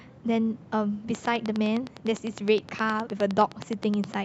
then um beside the man there's this red car with a dog sitting inside